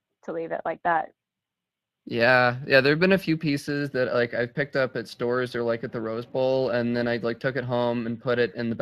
to leave it like that. Yeah, yeah. There have been a few pieces that like I've picked up at stores or like at the Rose Bowl, and then I like took it home and put it in the